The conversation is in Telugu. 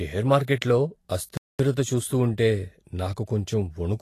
షేర్ మార్కెట్లో అస్థిరత చూస్తూ ఉంటే నాకు కొంచెం వణుకు